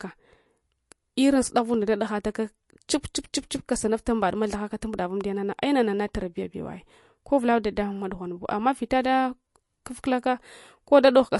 lrin sudaghuvunds ɗaɗaghataka chub chub chub kascnufta mbadms thaghaka bumbudaf amdiyanans ai nanana tarbiys bewa ko uvwladadamung mah dugnwanbu amms vitada kufks-ulaka koda doghka